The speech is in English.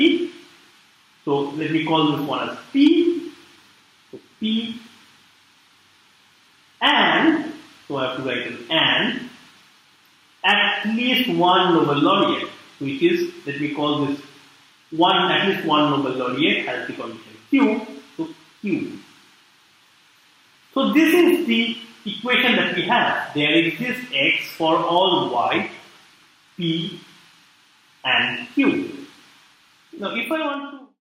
So let me call this one as P. So P and, so I have to write an and, at least one Nobel laureate, which is, let me call this one, at least one Nobel laureate has the condition Q, so Q so this is the equation that we have. There exists x for all y, p and q. Now if I want to